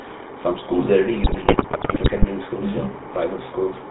some school they are already using it secondary school some private schools